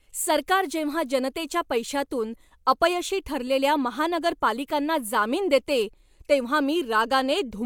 सरकार जेव्हा जनतेच्या पैशातून अपयशी ठरलेल्या महानगरपालिकांना जामीन देते तेव्हा मी रागाने